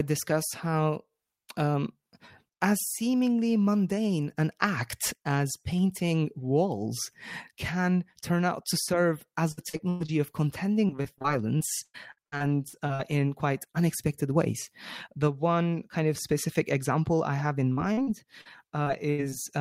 discuss how um, as seemingly mundane an act as painting walls can turn out to serve as a technology of contending with violence and uh, in quite unexpected ways. The one kind of specific example I have in mind uh, is